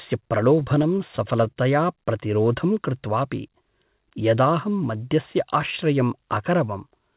प्रलोभनं सफलतया प्रतिरोधं कृत्वापि यदाहं मद्यस्य आश्रयम् अकरवं